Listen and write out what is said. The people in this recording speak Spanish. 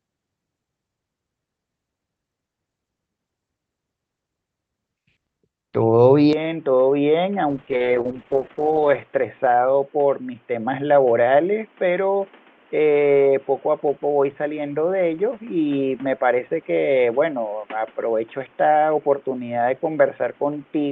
Todo bien, todo bien, aunque un poco estresado por mis temas laborales, pero eh, poco a poco voy saliendo de ellos y me parece que, bueno, aprovecho esta oportunidad de conversar contigo